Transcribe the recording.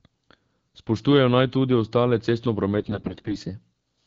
Spoštujejo naj tudi ostale cestnoprometne predpise.